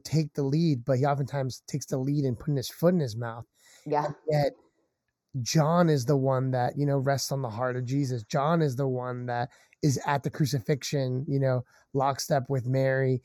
take the lead but he oftentimes takes the lead and putting his foot in his mouth yeah and yet john is the one that you know rests on the heart of jesus john is the one that is at the crucifixion you know lockstep with mary